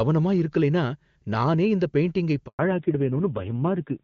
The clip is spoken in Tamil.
கவனமா இருக்கலைனா, நானே இந்த பெயிண்டிங்கை பாழாக்கிடுவேனோன்னு பயமா இருக்கு.